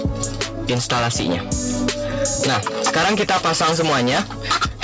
instalasinya nah sekarang kita pasang semuanya